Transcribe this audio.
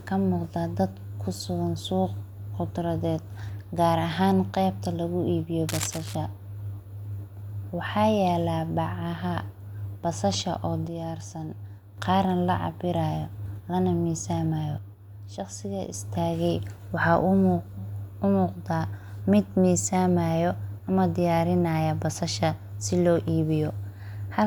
ka muuqda daad ku sugan suuq qudaaraat, gaar ahaan qaybta lagu iibiyo basasha. Waxaa yaalla bacaha basasha oo diyaarisan, qaarna la cabbirayo lana miisamayo. Shaqsiga istaagsan wuxuu u muuqdaa mid miisamayo ama diyaarinta basasha sii loo iibiyo.